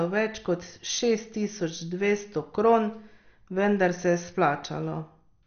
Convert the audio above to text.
več kot šest tisoč dvesto kron, vendar se je splačalo.